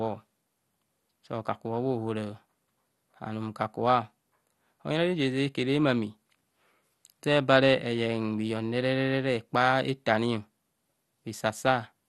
sokaku bho bhohora anum nka kua oyina reje sekere mamee sebare eyen bhihonererere bha hekpa eto ani bhisasa